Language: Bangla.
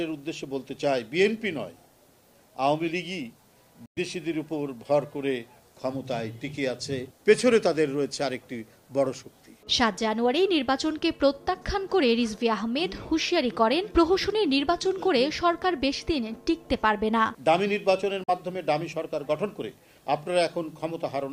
উদ্দেশ্য বলতে চাই বিএনপি নয় আওয়ামী লীগই বিদেশিদের উপর ভর করে ক্ষমতায় টিকে আছে পেছনে তাদের রয়েছে আরেকটি বড় শক্তি সাত জানুয়ারি নির্বাচনকে প্রত্যাখ্যান করে রিজভি আহমেদ হুঁশিয়ারি করেন প্রহসনে নির্বাচন করে সরকার বেশি দিন টিকতে পারবে না দামি নির্বাচনের মাধ্যমে দামি সরকার গঠন করে আপনারা এখন ক্ষমতা হারানোর